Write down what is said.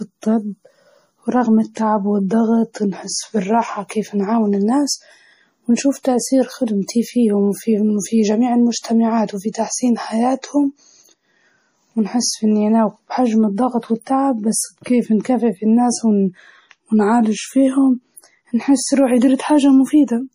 محتوى، نساعد الناس بمعلومات و نصايح يحتاجوها، و نستمتع واجد بوظيفتي هذي ،لإني نحب نتعلم، ونعلم، ونفيد كل، غيري في نفس الوجت.